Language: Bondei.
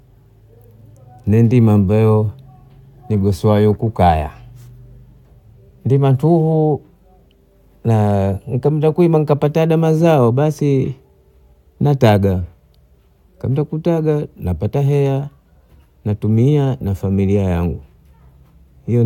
na ndima ambayo nigoswayo kukaya, ndima tuhu na nikapakuima nikapata na mazao basi nataga nankapata kutaga nikapata heya natumia na familia yangu niona